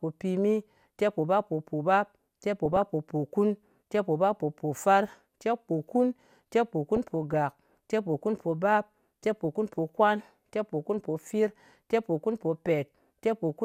tekpobappopimi, tekpobappopòbap, tekpobappopòkun, tekpobappopòfar, tekpòkun. Tekpòkunpogàk, tekpòkunpobap, tekpòkunpokwan, tekpòkunpofir, tekpòkunpopet,